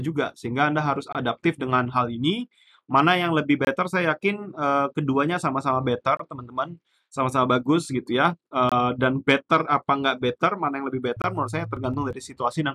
juga sehingga Anda harus adaptif dengan hal ini mana yang lebih better saya yakin uh, keduanya sama-sama better teman-teman sama-sama bagus gitu ya uh, dan better apa nggak better mana yang lebih better menurut saya tergantung dari situasi dan